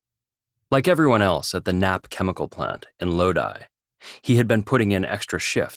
Like everyone else at the Knapp chemical plant in Lodi, he had been putting in extra shifts